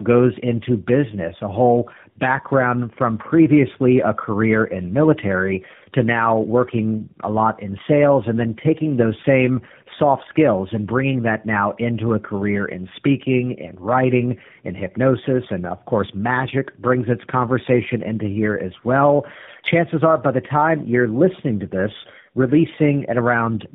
goes into business, a whole background from previously a career in military to now working a lot in sales, and then taking those same soft skills and bringing that now into a career in speaking and writing and hypnosis. And of course, magic brings its conversation into here as well. Chances are, by the time you're listening to this, releasing at around